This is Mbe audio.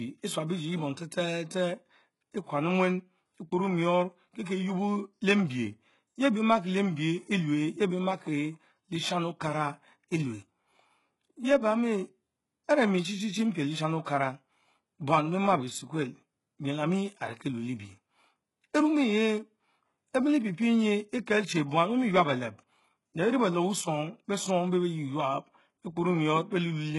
edzana bijie esusual the tse tsen ekwan omven ekporomior eyuubo leh mbich, yeh bee makie lembie elue Yeh beh makin Leshani Okara elme, yea bemes, arch mie tchie tchie mpich leshani Okara buam beh mah bee Sukuel miel amie aneki lue lee bich erimen ehr emilepiepie ekekiel chie buan beh mie yuab beleb, leh bèy rie beleb busong, beh suong ebeh beh yuu-yuab bek kporomior beluehie